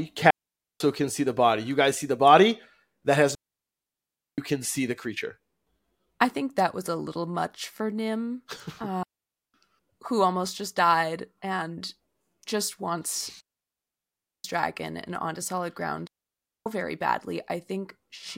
Cal also can see the body. You guys see the body that has you can see the creature. I think that was a little much for Nim, um, who almost just died and just wants dragon and onto solid ground very badly. I think she